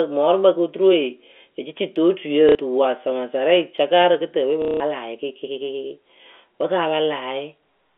mɔrɨkpǝ koturu ecicitotuiyǝ otuwaŋsawaŋsa rɛ yɨ caka rɨ kɨtǝǝwe. laayǝ kɩɩkɩ. Wǝ kapa laayɩ